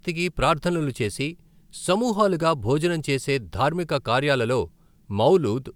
శక్తికి ప్రార్థనలు చేసి, సమూహాలుగా భోజనం చేసే ధార్మిక కార్యాలలో మౌలూద్